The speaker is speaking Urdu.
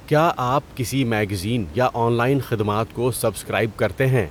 کیا آپ کسی میگزین یا آن لائن خدمات کو سبسکرائب کرتے ہیں؟